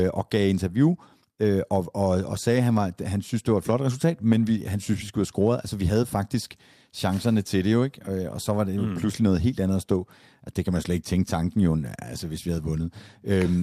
øh, og gav interview øh, og, og, og sagde, at han, var, han synes, det var et flot resultat, men vi, han synes, vi skulle have scoret. Altså, vi havde faktisk chancerne til det jo, ikke? og øh, så var det mm. pludselig noget helt andet at stå. Altså, det kan man slet ikke tænke tanken jo, altså, hvis vi havde vundet. Øhm,